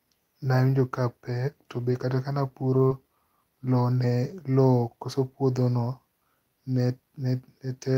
nawinjo ka pek to be kata kana puro loo ne ,loo koso puodho no netek